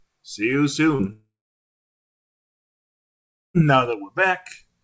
see you soon. now that we're back,